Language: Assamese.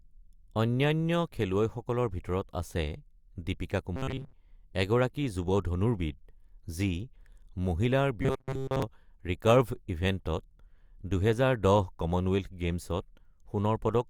অন্যান্য খেলুৱৈসকলৰ ভিতৰত আছে দীপিকা কুমাৰী, এগৰাকী যুৱ ধনুৰ্বিদ যি মহিলাৰ ব্যক্তিগত ৰিকাৰ্ভ ইভেণ্টত ২০১০ কমনৱেলথ গেমছত সোণৰ পদক